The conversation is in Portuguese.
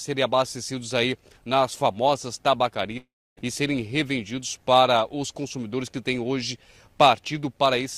serem abastecidos aí nas famosas tabacarias e serem revendidos para os consumidores que têm hoje partido para esse